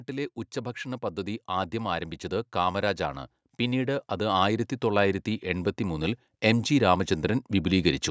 ഉച്ചഭക്ഷണ പദ്ധതി ആദ്യം ആരംഭിച്ചത് കാമരാജാണ്, പിന്നീട് അത് ആയിരത്തി തൊള്ളായിരത്തി എൺപത്തിമൂന്നിൽ എം.ജി രാമചന്ദ്രൻ വിപുലീകരിച്ചു.